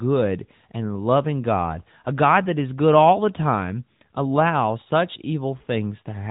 good and loving God, a God that is good all the time, allow such evil things to